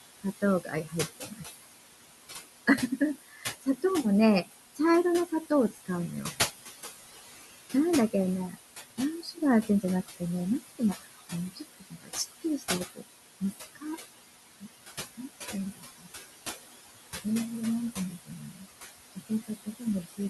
砂糖が入ってます。砂糖もね、茶色の砂糖を使うのよ。なんだっけな、ブラウンシュガーってんじゃなくてね、なんてな、あのね、ちょっとなんかしっとりしたやつ、マスカ、マスなんて言うんだっけ、英語でなんて言うんだっけな、忘れちゃった、今度教え